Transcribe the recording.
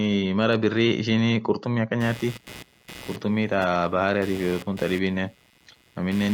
mara birri ishin khurtummi akhan nyati khurtummi thaa bahariatif iyoo thun thadhibinen aminen